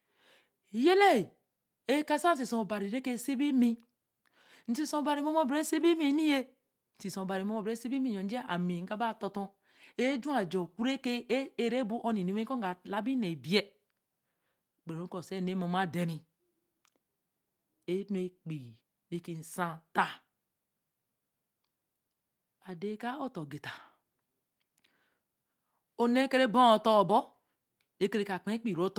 eye lēe, rekoō se sesāa obari reke sabi mi nsesaā obari momo be rebe sebi mi ye nsesa obari be reke sebi mi, njee, nje ami ka ba yon ton eju aja o ku relse ē ē ra ebo, wei koo labi enee ebei, gbereru kōo sāa ru re mona. deree, e nu epeii re ka nsan ta, a den eka ō to geta, aee re kere ba o tin o bot re kara kpe epeii ru